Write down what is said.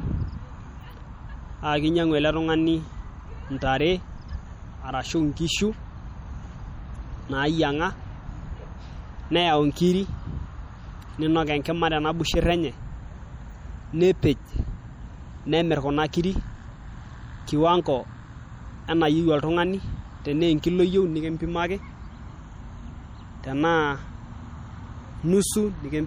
naakinyiang'u ele tung'ani intare arashuu inkishu naayiang'a neyau inkirik ninok enkima tena busher enye nepej nemir kuna kirik kiwango enayieu oltung'ani tenaa enkilo iyieu nikimbimaki tenaa nusu